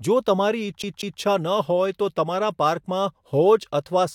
જો તમારી ઇચ્છા ન હોય તો તમારા પાર્કમાં હોજ અથવા